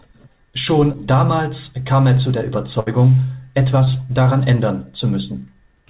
Schon damals kam er zu der Überzeugung, etwas daran ändern zu müssen.